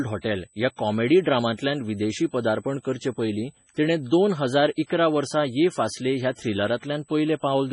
hotel ह्या comedy ड्रामांतल्यान विदेशी पदार्पण करचे पयलीं तिणे दोन हजार इकरा वर्सा ये फासले ह्या थ्रिलरांतल्यान पयलें पावल